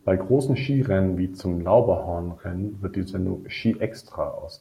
Bei grossen Skirennen wie zum Lauberhornrennen wird die Sendung «Ski extra»